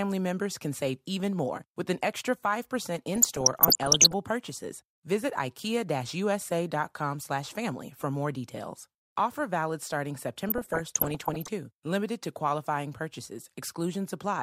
family members can save even more with an extra 5% in-store on eligible purchases. Visit ikea-usa.com/family for more details. Offer valid starting September 1st, 2022. Limited to qualifying purchases. Exclusion supply.